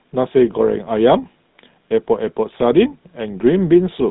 Nasi Goreng Ayam Epok Epok Sardin and Green Bean Soup